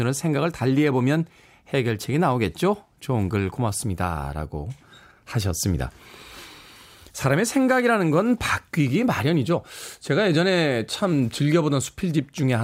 오늘은 생각을 달리 해보면 해결책이 나오겠죠? 좋은 글 고맙습니다. 라고 하셨습니다. 사람의 생각이라는 건 바뀌기 마련이죠. 제가 예전에 참 즐겨보던 수필집 중에